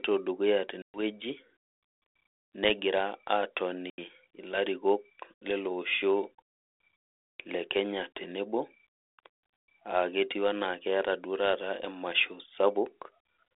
dukuya tenewueji negira atoni larikok lolosho lekenya tenebo aketii ana keeta duo taata emasho sapuk